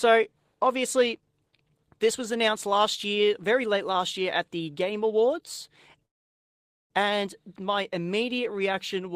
So obviously, this was announced last year, very late last year at the Game Awards, and my immediate reaction